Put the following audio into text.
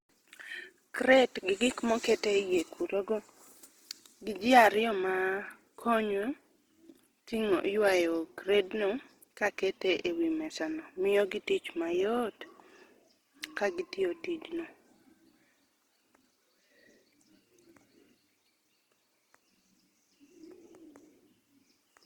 Crate gi gik moket eiye kuro go gi jii ariyo ma konyo ting'o ywayo kred no kakete wii mesa no miyo gi tich mayot ka gitiyo tijno.